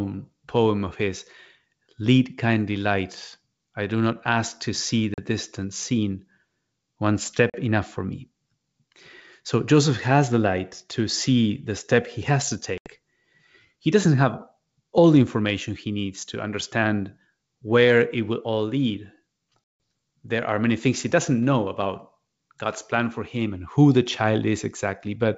poem of his, Lead kindly light, I do not ask to see the distance seen, one step enough for me. So Joseph has the light to see the step he has to take. He doesn't have all the information he needs to understand where it will all lead. There are many things he doesn't know about God's plan for him and who the child is exactly, but